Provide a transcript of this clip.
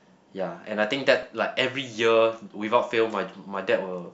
ya and I think that like every year without fail my my dad will